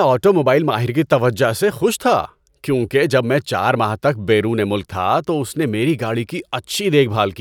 automobile ماہر کی توجہ سے خوش تھا کیونکہ جب میں چار ماہ تک بیرون ملک تھا تو اس نے میری گاڑی کی اچھی دیکھ بھال